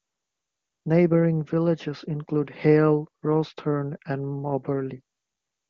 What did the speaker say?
Neighbouring villages include Hale, Rostherne and Mobberley.